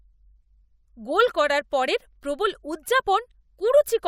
গোল করার পরের প্রবল উদযাপন কুরুচিকর